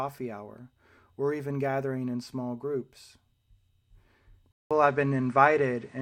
coffee hour or even gathering in small groups. People have been invited